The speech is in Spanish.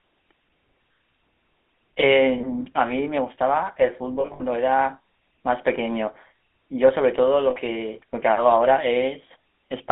En- a mí me gustaba el fútbol cuando era más pequeño. Yo sobre todo lo que, lo que hago ahora es, es